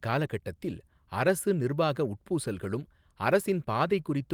காலகட்டத்தில் அரசு நிர்வாக உட்பூசல்களும் அரசின் பாதை குறித்து